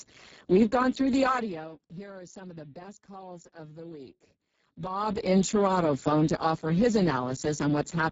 We've gone through the audio. Here are some of the best calls of the week. Bob in Toronto phoned to offer his analysis on what's